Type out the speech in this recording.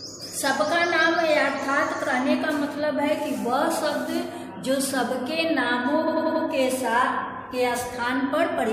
सबका नाम अर्थात कहने का मतलब है कि वह शब्द जो सबके नामों के साथ के स्थान पर